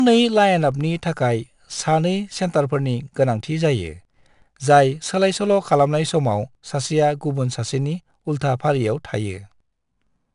लाइनआपनि थाखाय सानै सेटारफोरनि गोनांथि जायो, जाय सोलायसोल' खालामनाय समाव सासेया गुबुन सासेनि उल्था फारियाव थायो।